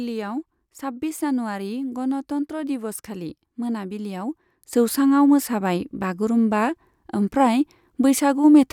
दिल्लीआव साब्बिस जानुवारी गनतन्त्र दिवसखालि मोनाबिलिआव जौसांआव मोसाबाय बागुरुमबा ओमफ्राय बैसागु मेथाइ